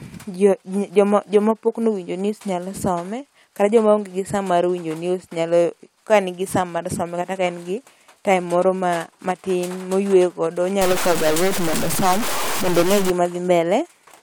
jii joma jom pok nowinjo news nyalo some kata joma onge gi saa mar winjo news kanigi saa mar some kata ka en gi time moro matin moyweyo godo, onyalo kaw gaset mondo osom mondo onge gima dhi mbele